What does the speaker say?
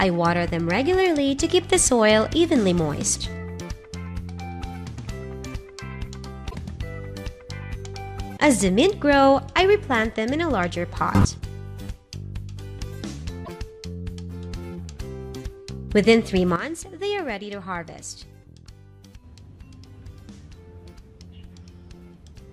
I water them regularly to keep the soil evenly moist. As the mint grow, I replant them in a larger pot. Within three months, they are ready to harvest.